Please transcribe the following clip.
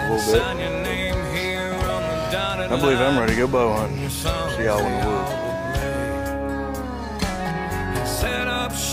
a little bit. I believe I'm ready to go bow hunting. See y'all in the woods. Set up